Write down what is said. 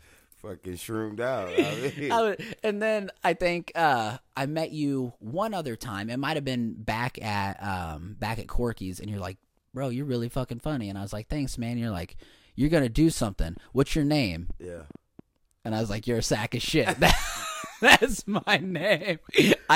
fucking shroomed out. I mean. I and then I think uh, I met you one other time. It might have been back at um, back at Corky's, and you're like, "Bro, you're really fucking funny." And I was like, "Thanks, man." And you're like, "You're gonna do something. What's your name?" Yeah. And I was like, "You're a sack of shit." That's my name.